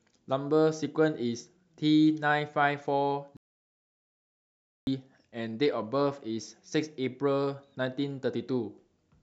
Number sequence IS T nine five four G and Date of birth IS six April nineteen thirty two